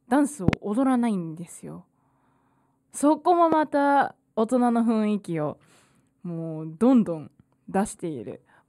ダンスを踊らないんですよ。そこもまた、大人の雰囲気を、もう、どんどん出している。